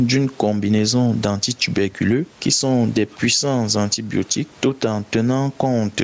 d'une combinaison d'antituberculeux qui sont des puissants antibiotiques tout en tenant compte